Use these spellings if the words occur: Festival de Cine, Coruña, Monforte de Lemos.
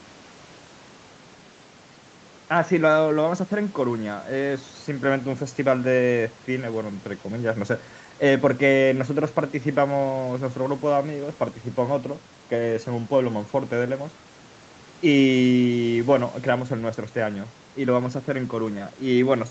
ah, sí, lo, lo vamos a hacer en Coruña. Es simplemente un festival de cine, bueno, entre comillas, no sé. Eh, porque nosotros participamos, nuestro grupo de amigos participó en otro, que es en un pueblo, Monforte de Lemos. Y bueno, creamos el nuestro este año y lo vamos a hacer en Coruña. Y bueno,